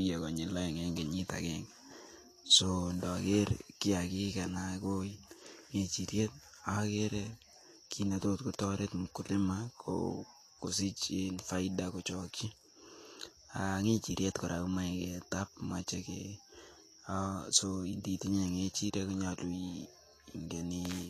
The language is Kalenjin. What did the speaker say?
yie konyil aeng en kenyit agenge, so ndoker kiagik anan ng'echiriet akere kit netot kotoret mkulima koo sich faida kochokyi aah ng'echiriet kora komoe ketap moche kee so nditinye ng'echiriet konyolu ingen